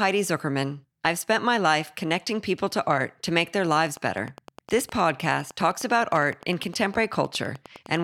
Heidi Zuckerman. I've spent my life connecting people to art to make their lives better. This podcast talks about art in contemporary culture and